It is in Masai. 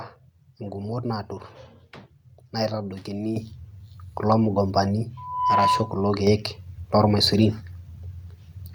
ngumot naatur naitadoikini kulo mogombani orashu kulo keek lormaisurin,